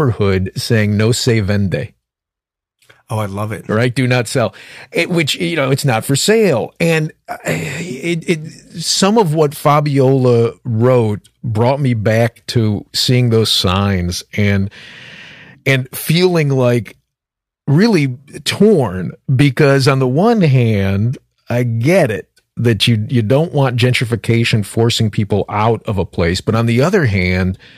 neighborhood saying "No se vende." Oh, I love it. Right? Do not sell. It, which, you know, it's not for sale. And uh, it, it, some of what Fabiola wrote brought me back to seeing those signs and and feeling like really torn because on the one hand, I get it that you you don't want gentrification forcing people out of a place, but on the other hand,